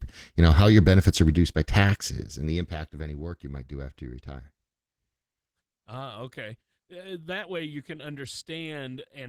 you know, how your benefits are reduced by taxes and the impact of any work you might do after you retire. Ah, okay. Uh, that way you can understand and